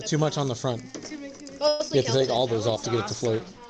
too much on the front. Mostly you have to Kelton. take all those off to get it to float.